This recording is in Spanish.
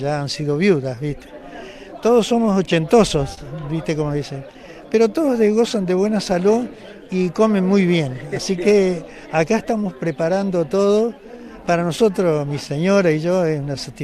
ya han sido viudas, ¿viste? Todos somos ochentosos, ¿viste como dicen? Pero todos gozan de buena salud y comen muy bien. Así que acá estamos preparando todo para nosotros, mi señora y yo, es una